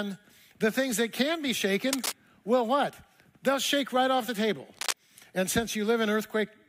then the things that can be shaken will what? They'll shake right off the table. And since you live in earthquake